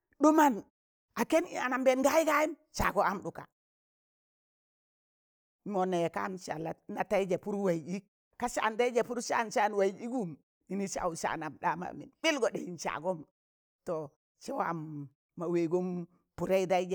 ɗụman a kẹn ị anambẹẹn kayị gayịm saagọ amɗụka, mọ nẹ gaam sa na taịzẹ pụrụ waịz ịk kaaan saan tẹịzẹ pụrụ saan saan waịzẹ ịgụm yịnị saụ saanam ɗama yịn milgọ ɗị yịn saagọm to sẹ wam ma wẹgọm pụdẹị taịzẹ